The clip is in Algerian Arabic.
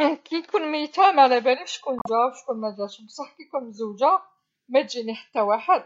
كي نكون كيتا ما علابليش شكون جا شكون ما جاش، بصح كي نكون متزوجة ما يجيني حتى واحد